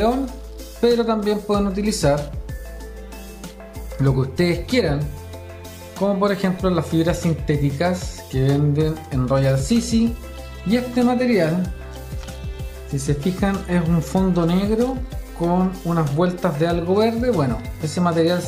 león, pero también pueden utilizar lo que ustedes quieran, como por ejemplo las fibras sintéticas que venden en Royal Sisi. Y este material, si se fijan, es un fondo negro con unas vueltas de algo verde. Bueno, ese material